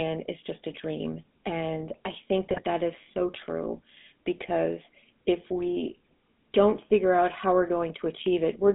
is just a dream. And I think that that is so true because if we don't figure out how we're going to achieve it, we're